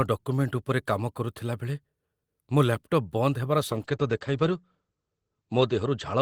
document ଉପରେ କାମ କରୁଥିଲାବେଳେ ମୋ ଲାପଟପ୍ ବନ୍ଦ ହେବାର ସଙ୍କେତ ଦେଖାଇବାରୁ ମୋ ଦେହରୁ ଝାଳ